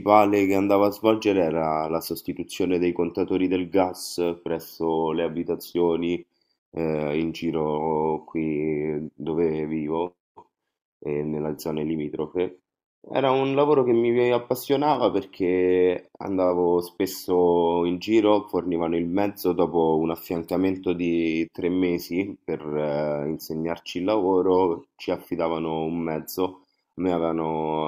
che andava a svolgere era la sostituzione dei contatori del gas presso le abitazioni eh, in giro qui dove vivo e nella zona limitrofe. Era un lavoro che mi appassionava perché andavo spesso in giro, fornivano il mezzo dopo un affiancamento di tre mesi per eh, insegnarci il lavoro, ci affidavano un mezzo a me avevano